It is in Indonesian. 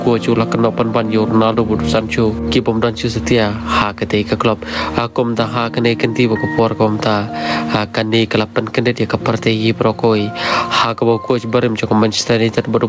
uku acu la kena kan penpan yo Ronaldo budu Sancho kipom dan setia ha ketika klub akom ta ha kene kenti bo ko por kom ta kani kelapan kende dia kaperte yi prokoi hak bo coach berem chok manchester united baru